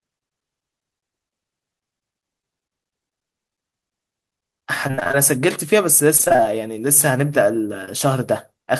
احنا انا سجلت فيها بس لسه يعني لسه هنبدأ الشهر ده اخر